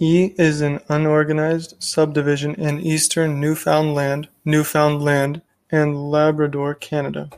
E is an unorganized subdivision in eastern Newfoundland, Newfoundland and Labrador, Canada.